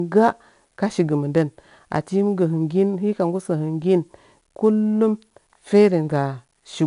ngga ka shigɨ nɨndən achi hi mɨ gə hɨnggi hi ka nggo sə hɨnggin kullum sai dɨn ndzaa shigu